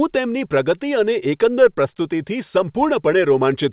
તેમની પ્રગતિ અને એકંદર પ્રસ્તુતિથી સંપૂર્ણપણે રોમાંચિત